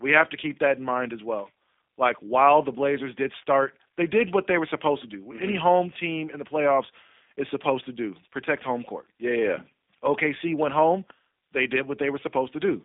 We have to keep that in mind as well like while the Blazers did start, they did what they were supposed to do. mm-hmm. any home team in the playoffs is supposed to do: protect home court. Yeah, yeah. OKC went home. They did what they were supposed to do.